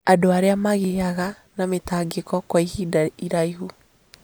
Andũ arĩa magĩaga na mĩtangĩko kwa ihinda iraihu